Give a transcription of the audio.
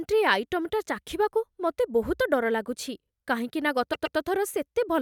ଏ ଆଇଟମଟା ଚାଖିବାକୁ ମତେ ବହୁତ ଡର ଲାଗୁଛି, କାହିଁକିନା ଗତଥର ସେତେ